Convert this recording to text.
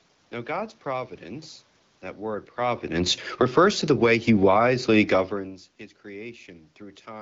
Now, God's providence, that word providence, refers to the way He wisely governs His creation through